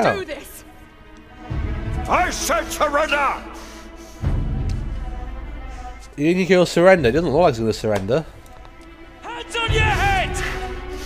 no. do this! I said surrender! You think he'll surrender? He doesn't look like he's going to surrender on your head!